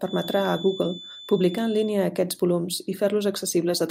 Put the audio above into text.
permetrà a Google publicar en línia aquests volums i fer-los accessibles a